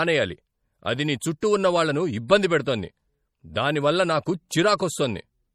మానేయాలి. అది నీ చుట్టూ ఉన్న వాళ్ళను ఇబ్బంది పెడుతోంది, దానివల్ల నాకు చిరాకొస్తోంది.